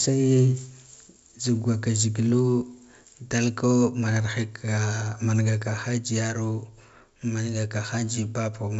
sosai jhugwasa gazgila dako mana heka mangaka hajjiyaro mangaka hajji babao